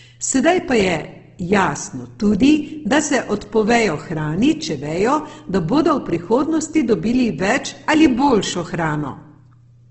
Sedaj pa je jasno tudi, da se odpovejo hrani, če vejo, da bodo v prihodnosti dobili več ali boljšo hrano.